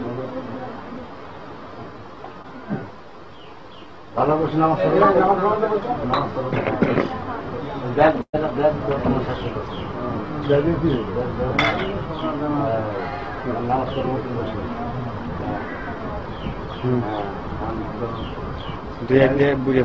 Valla bu namaz kılıyor. Namaz kılıyor. Ben ben ben namaz kılıyorum. Ben de diyorum. Namaz kılıyor. দুই এক দিয়ে বুড়ি